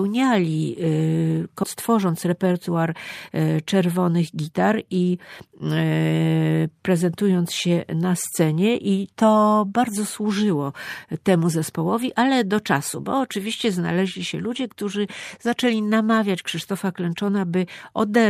uzupełniali, y, tworząc repertuar y, czerwonych gitar i y, prezentując się na scenie i to bardzo służyło temu zespołowi, ale do czasu, bo oczywiście znaleźli się ludzie, którzy zaczęli namawiać Krzysztofa Klęczona, by oderwał